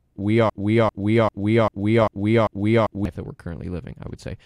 we are, life that we're currently living, I would say,